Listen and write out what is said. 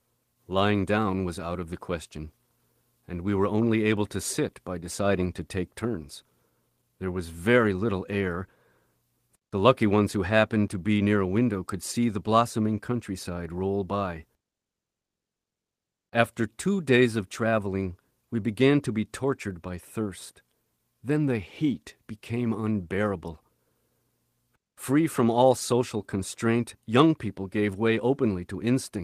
Lying down was out of the question, and we were only able to sit by deciding to take turns. There was very little air. The lucky ones who happened to be near a window could see the blossoming countryside roll by. After two days of traveling, we began to be tortured by thirst. Then the heat became unbearable. Free from all social constraint, young people gave way openly to instinct,